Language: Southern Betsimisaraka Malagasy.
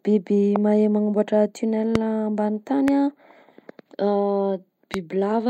Biby mahay magnamboatra tunnel ambany tany a: bibilava